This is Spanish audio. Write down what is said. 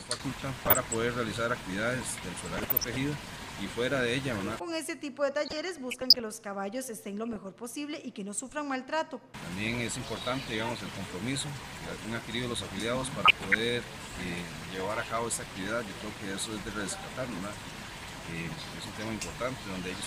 facultan para poder realizar actividades del solario protegido y fuera de ella. ¿no? Con ese tipo de talleres buscan que los caballos estén lo mejor posible y que no sufran maltrato. También es importante, digamos, el compromiso que han adquirido los afiliados para poder eh, llevar a cabo esta actividad. Yo creo que eso es de rescatar, ¿no? Eh, es un tema importante donde ellos